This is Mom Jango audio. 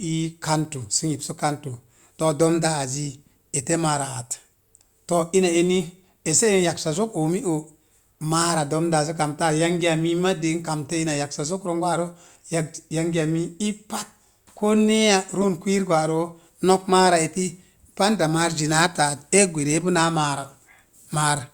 ii kantu sə n yipsu kamtu, to domdazzi ete maara at, to ina eni ese en yaksa zok omi o. Mara domdaazzə n kamtə at yangiya miima de, ina yaksa zokronn gwa'roo yak yangiya mii ii pát koo neeya rúun kwiir gwa'roo, nok maara eti banda maar zinaata at éé gweri epu naa máár.